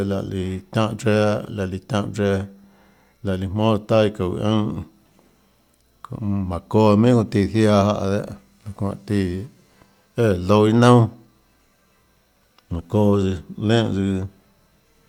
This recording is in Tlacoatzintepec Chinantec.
láhã líã jmónâ taâ iã çúhã ùnhã mm jmánhå çoã minhà çóhã tíã ziaã juáhã dehâ çónhã tíã éã louã iâ naunà jmánhå çoã tsøã lénhã tsøã lénhã tsøã tsøã mùnã lénhã tsøã ñounhå jánhå tiaã tiaã tiaã baâ líã ziaã nainã tiaã bahâ líã ziaã minã tsùâ